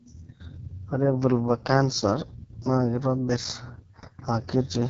ore vulva canser na kitobir akiti